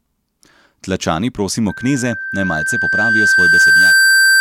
Tlačani prosimo kneze, naj malce popravijo svoj besednjak.